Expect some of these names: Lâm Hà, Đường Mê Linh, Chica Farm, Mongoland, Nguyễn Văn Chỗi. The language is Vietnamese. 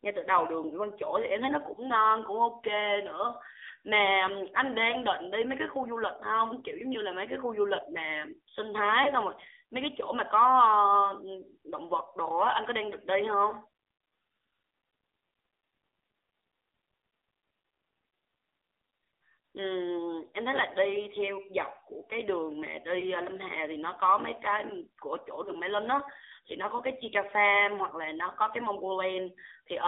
ngay từ đầu đường Nguyễn Văn Chỗi thì em thấy nó cũng ngon cũng ok nữa mà ừ, anh đang định đi mấy cái khu du lịch không kiểu giống như là mấy cái khu du lịch mà sinh thái xong rồi mấy cái chỗ mà có ờ, động vật đồ á anh có đang được đi không Ừm, em thấy là đi theo dọc của cái đường mà đi ờ, Lâm Hà thì nó có mấy cái của chỗ đường Mê Linh á thì nó có cái Chica Farm hoặc là nó có cái Mongoland thì ở